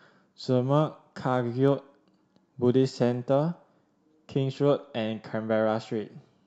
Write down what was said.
Zurmang Kagyud Buddhist Centre King's Road and Canberra Street